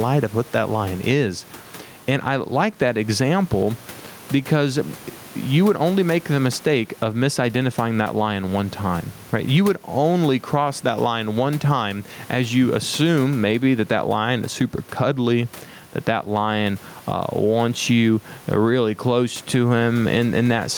light of what that line is. And I like that example because you would only make the mistake of misidentifying that lion one time, right? You would only cross that line one time as you assume maybe that that lion is super cuddly, that that lion uh, wants you really close to him in, in that